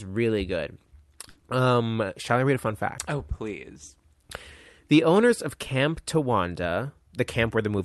really good. Um, shall I read a fun fact? Oh, please. The owners of Camp Towanda, the camp where the movie